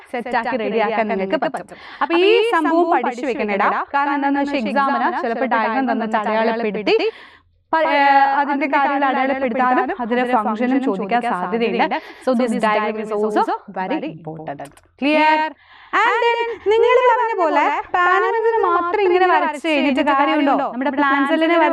സെറ്റാക്കി റെഡിയാക്കാൻ നിങ്ങൾക്ക് പറ്റും അപ്പോൾ ഈ സംഭവം പഠിച്ചു വെക്കണേടാ കാരണം എന്താണെന്ന് വെച്ചാൽ എക്സാമിന് ചിലപ്പോൾ ഡയഗ്രാം തന്നിട്ട് അടയാളപ്പെടുത്തി അതിൻ്റെ കാര്യങ്ങൾ അടയാളപ്പെടുത്താനും അതിൻ്റെ ഫംഗ്ഷനും ചോദിക്കാൻ സാധ്യതയുണ്ട് so this diagram is also very important clear and then നിങ്ങൾ പറഞ്ഞ പോലെ പാനിമൽസിന് മാത്രം ഇങ്ങനെ വരച്ച് കഴിഞ്ഞിട്ട് കാര്യമുണ്ടോ നമ്മുടെ പ്ലാൻ സെല്ലിനെ